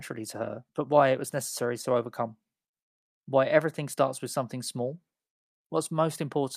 naturally to her, but why it was necessary to overcome, why everything starts with something small, what's most important